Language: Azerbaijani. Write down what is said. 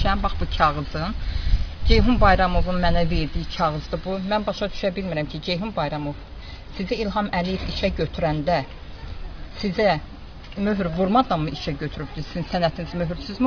Bax bu kağızın. Ceyhun Bayramovun mənə verdiyi kağızdır bu. Mən başa düşə bilmirəm ki, Ceyhun Bayramov sizi İlham Əliyev işə götürəndə sizə möhür vurmadan mı işə götürüb sizin sənətiniz möhürsüzmü